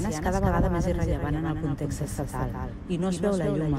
valenciana és cada vegada més irrellevant en el context estatal, i no es veu la